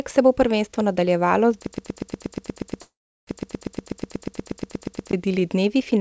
se bo prvenstvo nadaljevalo z sledili dnevi